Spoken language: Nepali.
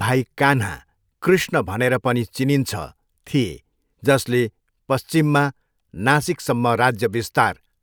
भाइ कान्हा, कृष्ण भनेर पनि चिनिन्छ, थिए, जसले पश्चिममा नासिकसम्म राज्य बिस्तार